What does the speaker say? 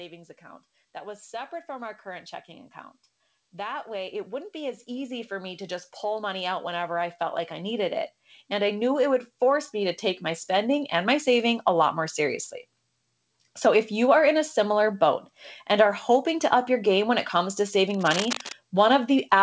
savings account that was separate from our current checking account. That way, it wouldn't be as easy for me to just pull money out whenever I felt like I needed it. And I knew it would force me to take my spending and my saving a lot more seriously. So, if you are in a similar boat and are hoping to up your game when it comes to saving money, one of the